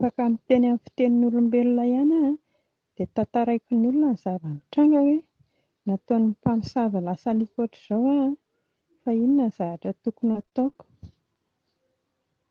afaka miteny amin'ny fitenin'ny olombelona ihany aho a dia tantaraiko ny olona ny zava-nitranga hoe nataon'ny mpamosavy lasa alika ohatr'izao aho a fa inona no zavatra tokony hataoko